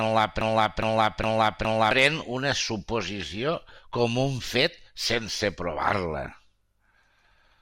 pren una suposició com un fet sense provar-la.